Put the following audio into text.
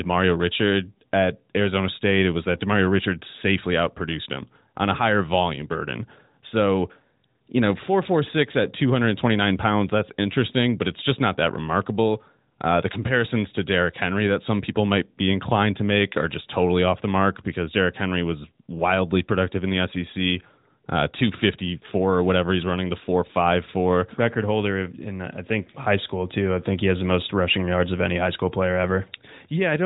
Demario Richard at Arizona State, it was that Demario Richard safely outproduced him on a higher volume burden. So, you know, 446 at 229 pounds, that's interesting, but it's just not that remarkable. Uh, the comparisons to Derrick Henry that some people might be inclined to make are just totally off the mark because Derrick Henry was wildly productive in the SEC. Uh, 254 or whatever he's running the 454 record holder in I think high school too. I think he has the most rushing yards of any high school player ever. Yeah, I don't